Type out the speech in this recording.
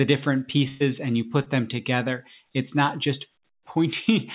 different pieces and you put them together. It's not just pointy